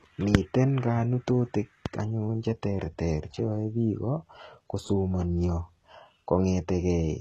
Miten kanututik anyun cheterter che yoe biiko kosomanio kongetegei